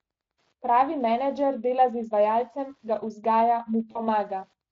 Pravi menedžer dela z izvajalcem, ga vzgaja, mu pomaga.